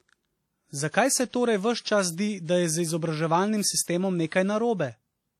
Zakaj se torej ves čas zdi, da je z izobraževalnim sistemom nekaj narobe?